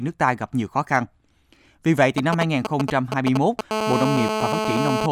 nước ta gặp nhiều khó khăn – vì vậy, từ năm 2021, Bộ Nông nghiệp và Phát triển Nông